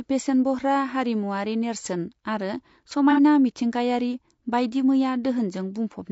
बेसेनबह्रा हारिमुआरि नेरसोन आरो समायना मिथिंगायारि बायदिमैया दोहोनजों बुंफबनाय।